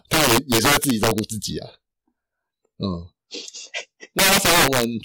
他们也也是会自己照顾自己啊。嗯，那那时候我们